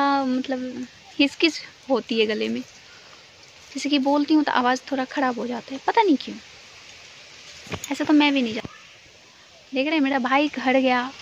मतलब हिचकिच होती है गले में जैसे कि बोलती हूँ तो आवाज़ थोड़ा ख़राब हो जाता है पता नहीं क्यों ऐसा तो मैं भी नहीं जाती देख रहे हैं मेरा भाई घर गया